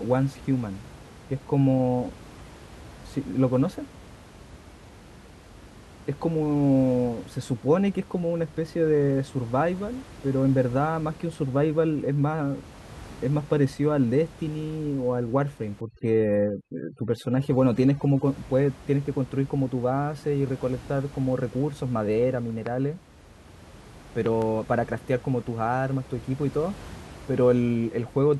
Once Human, que es como, si ¿lo conoces? Es como, se supone que es como una especie de survival, pero en verdad más que un survival es más, es más parecido al Destiny o al Warframe, porque eh, tu personaje, bueno, tienes como, co- puede- tienes que construir como tu base y recolectar como recursos, madera, minerales, pero para craftear como tus armas, tu equipo y todo. Pero el, el juego